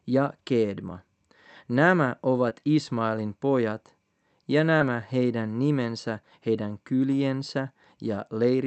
ja Kedma. Nämä ovat Ismailin pojat – ja nämä heidän nimensä, heidän kyljensä ja